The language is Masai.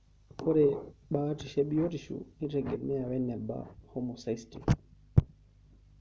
Ore batisho ebiotisho neitegemea weneba homocysteine.